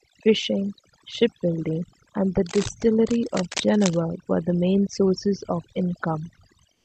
Fishing, shipbuilding and the distillery of jenever were the main sources of income.